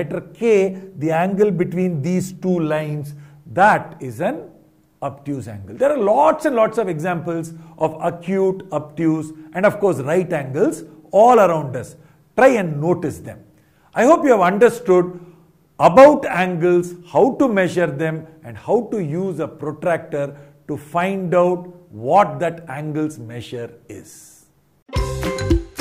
letter K, the angle between these two lines, that is an obtuse angle. There are lots and lots of examples of acute, obtuse and of course right angles all around us. Try and notice them. I hope you have understood about angles, how to measure them and how to use a protractor to find out what that angle's measure is.